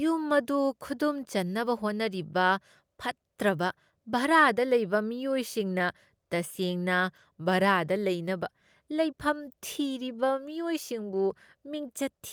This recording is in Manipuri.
ꯌꯨꯝ ꯑꯗꯨ ꯈꯨꯗꯨꯝ ꯆꯟꯅꯕ ꯍꯣꯠꯅꯔꯤꯕ ꯐꯠꯇ꯭ꯔꯕ ꯚꯥꯔꯥꯗ ꯂꯩꯕ ꯃꯤꯑꯣꯏꯁꯤꯡꯅ ꯇꯁꯦꯡꯅ ꯚꯥꯔꯥꯗ ꯂꯩꯅꯕ ꯂꯩꯐꯝ ꯊꯤꯔꯤꯕ ꯃꯤꯑꯣꯏꯁꯤꯡꯕꯨ ꯃꯤꯡꯆꯠ